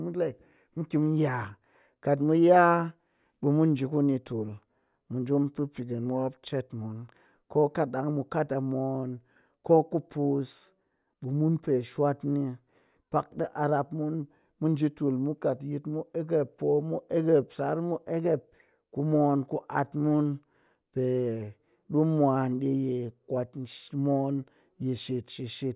leg mu ki mu ya kat mu ya ɓe mu nji kuni tul kat mu nji kuni mu nji mu pee pikɨn mu mop chet mu ko katɗang mu kat a mo̱o̱n ko ku puss ɓe mun pe shwat ni pak ɗi arrapmun mu nji tul mu kat poomu egƙep, sarmu egƙep ku mo̱o̱n attmun pe ɗi mu mwan ɗi yi kwat mo̱o̱n yi shit shi shit